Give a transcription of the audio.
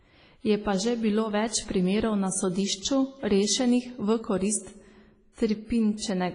Je pa že bilo več primerov na sodišču, rešenih v korist trpinčenega.